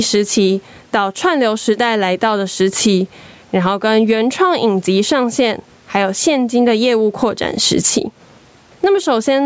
时期，到串流时代来到的时期，然后跟原创影集上线，还有现今的业务扩展时期。那么首先